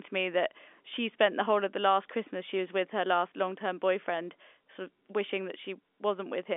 to me that she spent the whole of the last Christmas she was with her last long-term boyfriend, sort of wishing that she wasn't with